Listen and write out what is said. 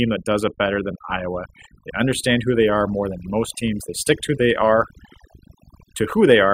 that does it better than Iowa. They understand who they are more than most teams. They stick to they are to who they are